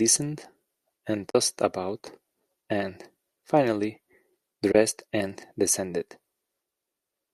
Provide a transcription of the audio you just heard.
listened, and tossed about, and, finally, dressed and descended.